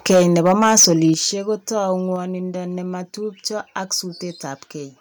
gee nebo masolishek kotou ng'wanindo ne mo tupcho ak sutetab gee.